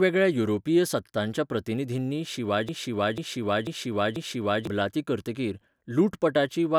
वेगवेगळ्या युरोपीय सत्तांच्या प्रतिनिधींनी शिवाजी कबलाती करतकीर, लुटपाची वा